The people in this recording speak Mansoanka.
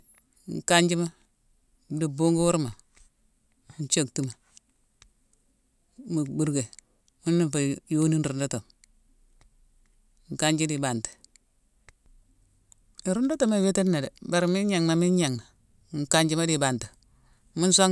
nkanjima, di bungu weurma, nthioctuma; mu bhurké, muna nfé yoni nrundutuma. Nkanji di ibanti. I rundutuma iwitine na dé, bari mine gnangh ma mine ngnéghni nkanjima di ibantima, mune song